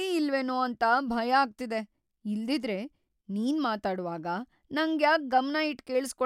ಸರಿಯಿಲ್ವೇನೋ ಅಂತ ಭಯ ಆಗ್ತಿದೆ, ಇಲ್ದಿದ್ರೆ, ನೀನ್ ಮಾತಾಡ್ವಾಗ ನಂಗ್ಯಾಕ್ ಗಮ್ನ ಇಟ್ ಕೇಳಿಸ್ಕೊಳಕ್ಕೇ